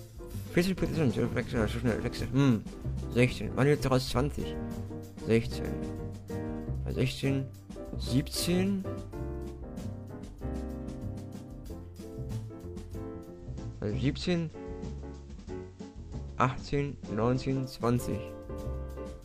40 Petition, 12 Wechsel, also schnell Wechsel. Hm, 16. Wann wird daraus 20? 16. 16, 17. Also 17, 18, 19, 20.